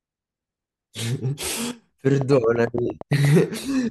Perdonami.